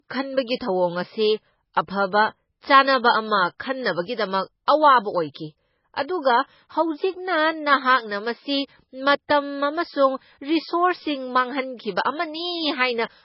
ꯈꯟꯕꯒꯤ ꯊꯧꯑꯣꯡ ꯑꯁꯤ ꯑꯐꯕ ꯆꯥꯅꯕ ꯑꯃ ꯈꯟꯅꯕꯒꯤꯗꯃꯛ ꯑꯋꯥꯕ ꯑꯣꯏꯈꯤ, ꯑꯗꯨꯒ ꯍꯧꯖꯤꯛꯅ ꯅꯍꯥꯛꯅ ꯃꯁꯤ ꯃꯇꯝ ꯑꯃꯁꯨꯡ ꯔꯣꯁꯣꯔꯁꯁꯤꯡ ꯃꯥꯡꯍꯟꯈꯤꯕ ꯑꯃꯅꯤ ꯍꯥꯏꯅ